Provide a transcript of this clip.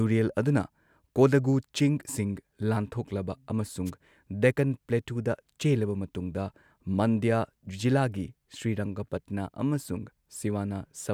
ꯇꯨꯔꯦꯜ ꯑꯗꯨꯅ ꯀꯣꯗꯥꯒꯨ ꯆꯤꯡꯁꯤꯡ ꯂꯥꯟꯊꯣꯛꯂꯕ ꯑꯃꯁꯨꯡ ꯗꯦꯛꯀꯥꯟ ꯄ꯭ꯂꯦꯇꯨꯗ ꯆꯦꯜꯂꯕ ꯃꯇꯨꯡꯗ, ꯃꯟꯗ꯭ꯌ ꯖꯤꯂꯥꯒꯤ ꯁ꯭ꯔꯤꯔꯪꯒꯄꯠꯅꯥ ꯑꯃꯁꯨꯡ ꯁꯤꯋꯥꯅꯥꯁꯃꯨꯗ꯭ꯔꯗ